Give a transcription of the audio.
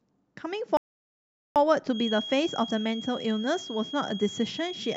coming forward to be the face of the mental illness was not a decision she agonised